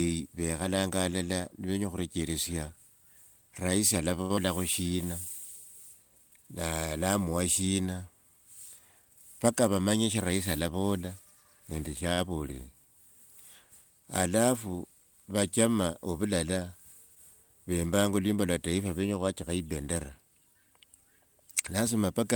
day vekhalanga alala nivenya khurecherisia raisi alavolakha shina naa alamua shina paka vamanye sha rahisi alavola nende shavore. Alafu vachama ovulala, vembanga lwimbo lwa taifa nivenya kheachikha ipendera lasima paka